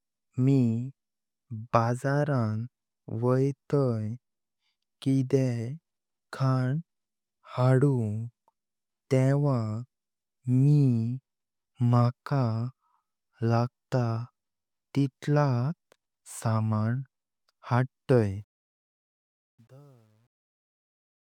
मी भजारान वैतय कैदेख हाडुंग तेवा मी म्हाका लागतां तितलात सामान हाडताय, दार